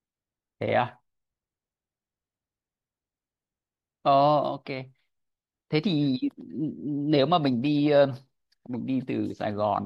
thế à ờ ok thế thì n- n- nếu mà mình đi ờ, mình đi từ Sài Gòn